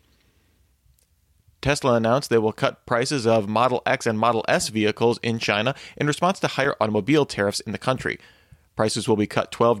Tesla announced they will cut prices of Model X and Model S vehicles in China in response to higher automobile tariffs in the country. Prices will be cut 12